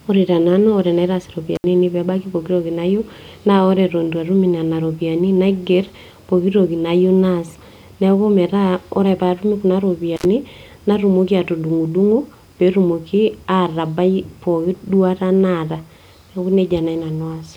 Ore tenanu tenaitaas iropiyiani ainei peebaki pooki toki nayieu, na ore atan it atum nona ropiyani naiger pooki toki nayieu naas ,neaku metaa oree paatum kuna ropiyani natumoki atudungdungo peetumoki atabai pooki duata naata ,neaku neji naai nanu aas.